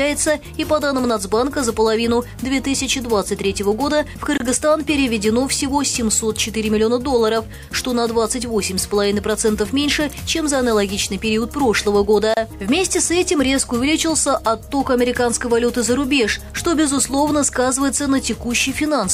и по данным Нацбанка за половину 2023 года в Кыргызстан переведено всего 704 миллиона долларов, что на 28,5% меньше, чем за аналогичный период прошлого года. Вместе с этим резко увеличился отток американской валюты за рубеж, что, безусловно, сказывается на текущей финансовой